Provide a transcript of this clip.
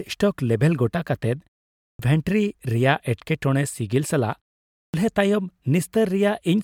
stock ᱞᱮᱵᱷᱮᱞ ᱜᱚᱴᱟ ᱠᱟᱛᱮ ᱤᱱᱵᱷᱮᱱᱴᱨᱤ ᱨᱮᱭᱟᱜ ᱮᱴᱠᱮᱴᱚᱬᱮ ᱥᱤᱜᱤᱞ ᱥᱟᱞᱟᱜ ᱥᱚᱞᱦᱮ ᱛᱟᱭᱚᱢ ᱱᱤᱥᱛᱟᱹᱨ ᱨᱮᱭᱟᱜ ᱤᱧ